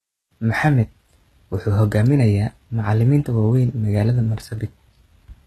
Mohamed wuxuu hogaminayaa macaliminta waweyn magalada Marsabit